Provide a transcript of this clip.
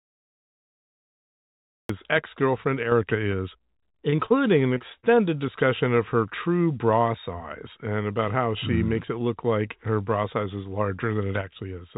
LiveJournal his ex girlfriend Erica is, including an extended discussion of her true bra size and about how she mm makes it look like her bra size is larger than it actually is. So,